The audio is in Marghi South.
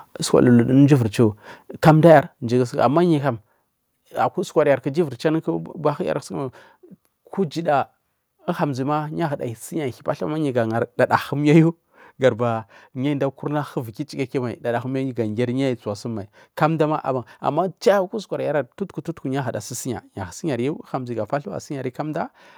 usukwar luludu mji ivir chu kamda yar mji ama yuk am akwa usukwar yarku du vir chu anugukam babuyar kujida uhamzi yahuda sinyahi pathu ama yuga gari ndadahu umiayu gadubari yu da kuna hu ivu ki chachamai ndadahu wu mayu yu suwa sum mai kamda ma aban cha aku usukwanari tutuku yu ahura sinya asinyaryu uhamzi hi pathu asinyaryu kamda